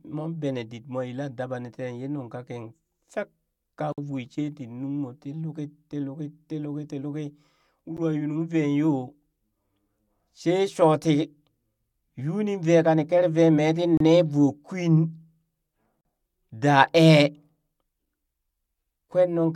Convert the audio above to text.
moon bene dit moo yila dabani tee yee nunkankin fek ka wishee ti nungmoo ti luki ti luki ti luki ti luki wul wa yunung veen yo shee shooti yuuni vee kani kere vee mee ti nee vo kwin daa ee kweenunka,